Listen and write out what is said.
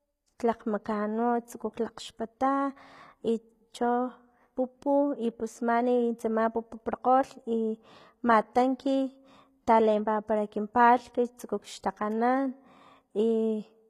lakgmakaa no tsuku lakgxpata, i cho pupui pus mani tsama pupuparakgolh, i matanki i talempa kin palhktsuku kxtakganan, i